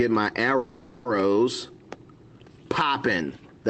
get my arrows popping.